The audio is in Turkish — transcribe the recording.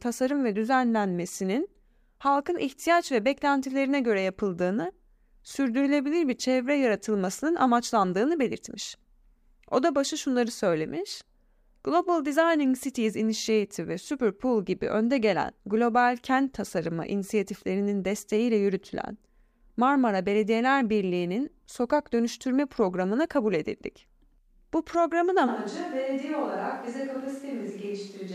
tasarım ve düzenlenmesinin halkın ihtiyaç ve beklentilerine göre yapıldığını, sürdürülebilir bir çevre yaratılmasının amaçlandığını belirtmiş. Odabaşı şunları söylemiş. Global Designing Cities Initiative ve Superpool gibi önde gelen global kent tasarımı inisiyatiflerinin desteğiyle yürütülen Marmara Belediyeler Birliği'nin sokak dönüştürme programına kabul edildik. Bu programın amacı belediye olarak bize kapasitemizi geliştirecek